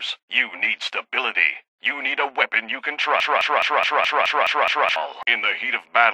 You need stability. You need a weapon you can trust. Dahl. In the heat of